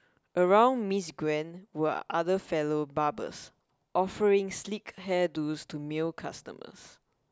around Miss Gwen were other fellow barbers offering sleek hair do's to male customers